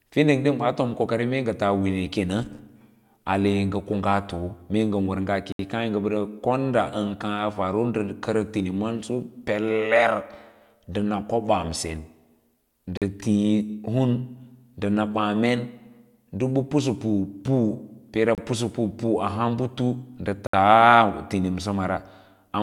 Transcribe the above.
fiding sam a tom kokari mee taa wine ken a ae nga ko nga to’o mee nga war ngaa kiyi kaa tyi nga badau konda an kaa faru kar tinims so pelev nda na kobamsen nda tihim nda na baame dubu pusapu pu peeve pusapu ahaa butu nda taa tinimsama ra